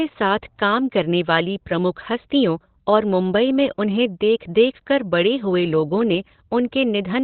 साथ काम करने वाली प्रमुख हस्तियों और मुंबई में उन्हें देख देख कर बड़े हुए लोगों ने उनके निधन